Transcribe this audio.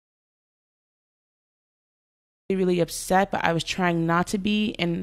really upset but i was trying not to be in